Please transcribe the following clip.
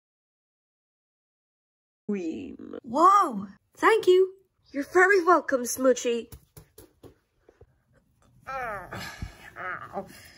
scream. Whoa! Thank you! You're very welcome, Smoochy. My